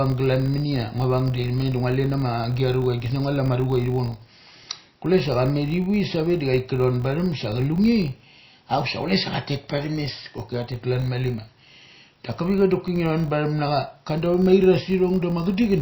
vung galan munia. Ngua vung daithi mane ngua ken ama gia arucha gisnear ngua lu ama rucha ithi vono kule sa cha lunge auk sa kule sa cha tet pathum mes choki chate klan mali ma da kavicha doki ngia thonbathum na cha. Ka da ava airas thong da ma a cha dichin.